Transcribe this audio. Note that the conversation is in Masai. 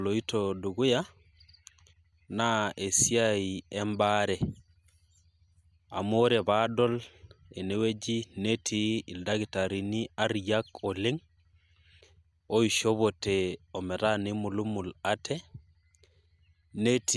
naloito dukuya naa, esiai ebaare, amu ore pee adol enewueji netii ildakitarini ariayiak oleng, oishopote ometaa neimulumul ate,